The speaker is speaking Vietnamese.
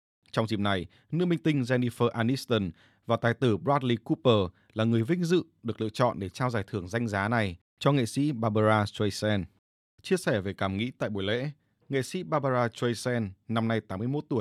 Trong dịp này, nữ minh tinh Jennifer Aniston và tài tử Bradley Cooper là người vinh dự được lựa chọn để trao giải thưởng danh giá này cho nghệ sĩ Barbara Streisand. Chia sẻ về cảm nghĩ tại buổi lễ, nghệ sĩ Barbara Streisand, năm nay 81 tuổi,